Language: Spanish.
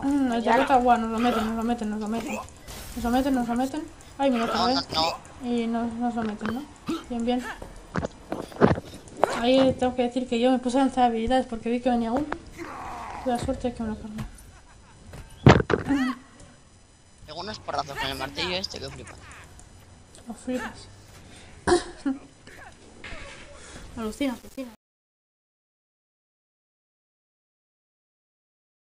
mm, no, el nos lo meten, nos lo meten, nos lo meten. Nos lo meten, nos lo meten. Ay, me lo cago, Y nos lo meten, ¿no? Bien, bien. Ahí tengo que decir que yo me puse a lanzar habilidades porque vi que venía uno. la suerte de que me lo cargó. Tengo unos porrazos con el martillo este que flipa. Los flipas. alucina, vecina.